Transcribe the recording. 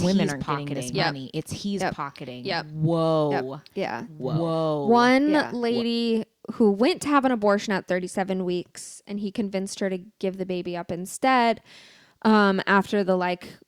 women aren't getting this money. It's he's pocketing. Yep. Yep. Whoa. Yeah. Whoa. One lady who went to have an abortion at 37 weeks and he convinced her to give the baby up instead um, after the like